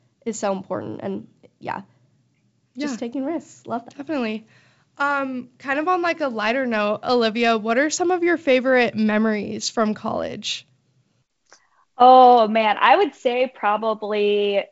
is so important and yeah just yeah. taking risks. Love that. Definitely. Um, kind of on like a lighter note, Olivia, what are some of your favorite memories from college? Oh man, I would say probably